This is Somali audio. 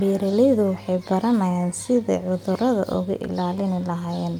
Beeraleydu waxay baranayaan sidii ay cudurro uga ilaalin lahaayeen